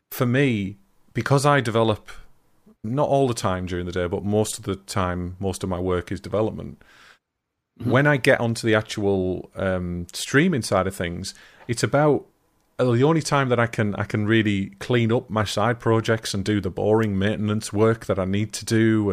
for me, because I develop not all the time during the day, but most of the time, most of my work is development. Mm-hmm. When I get onto the actual um, streaming side of things, it's about uh, the only time that I can I can really clean up my side projects and do the boring maintenance work that I need to do